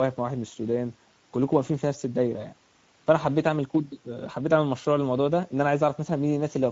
واقف مع واحد من السودان كلكم واقفين في نفس الدايره يعني فانا حبيت اعمل كود حبيت اعمل مشروع للموضوع ده ان انا عايز اعرف مثلا مين الناس اللي